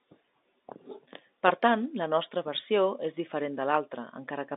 Per tant, la nostra versió és diferent de l'altra, encara que